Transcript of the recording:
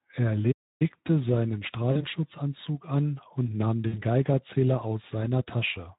Er legte seinen Strahlenschutzanzug an und nahm Geigerzähler aus seiner Tasche.